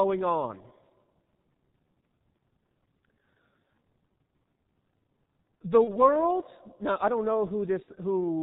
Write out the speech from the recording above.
going on. The world, now I don't know who this, who